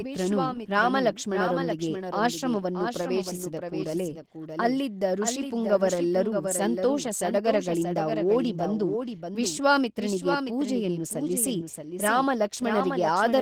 ವಿಶ್ವಾಮಿತ್ರನು ರಾಮಲಕ್ಷ್ಮಣರೊಂದಿಗೆ ಆಶ್ರಮವನ್ನು ಪ್ರವೇಶಿಸಿದ ಕೂಡಲೆ ಅಲ್ಲಿದ್ದ ಋಷಿಪುಂಗವರೆಲ್ಲರೂ ಸಂತೋಷ ಸಡಗರಗಳಿಂದ ಓಡಿ ಬಂದು ವಿಶ್ವಾಮಿತ್ರನಿಗೆ ಪೂಜೆಯನ್ನು ಸಲ್ಲಿಸಿ ರಾಮಲಕ್ಷ್ಮಣರಿಗೆ